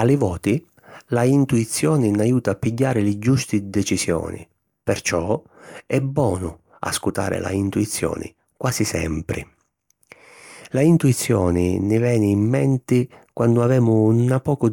li voti la intuizioni n’ajuta a pigghiari li giusti decisioni perciò è bonu ascutari la intuizioni quasi sempri. La intuizioni ni veni in menti quannu avemu na pocu